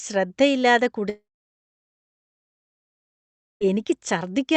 ശ്രദ്ധയില്ലാതെ കുടിച്ച എനിക്ക് ഛർദ്ദിക്കാൻ